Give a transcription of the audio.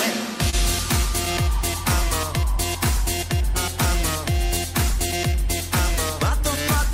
gentleman,